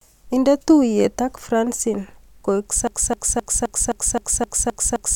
Inde tuiyet ak Francine koek